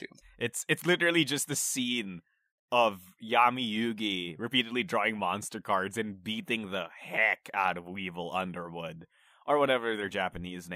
It's it's literally just the scene of Yami Yugi repeatedly drawing monster cards and beating the heck out of Weevil Underwood or whatever their Japanese